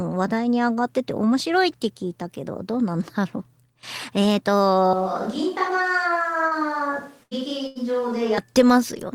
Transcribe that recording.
話題に上がってて面白いって聞いたけど、どうなんだろう。えっ、ー、と、銀玉劇場でやってますよ